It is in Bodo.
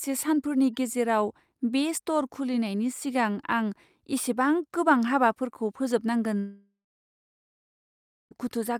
सानफोरनि गेजेराव बे स्ट'र खुलिनायनि सिगां आं इसेबां गोबां हाबाफोरखौ फोजोबनांगोन, खुथु